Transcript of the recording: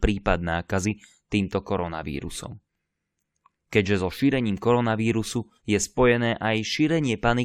prípad nákazy týmto koronavírusom. Keďže so šírením koronavírusu je spojené aj šírenie paniky,